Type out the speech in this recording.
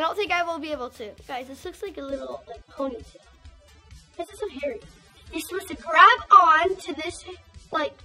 don't think I will be able to. Guys, this looks like a little like ponytail. Why is it so hairy? You're supposed to grab on to this like